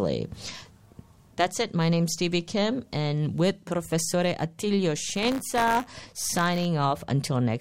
That's it. My name's Stevie Kim, and with Professore Attilio Scienza, signing off until next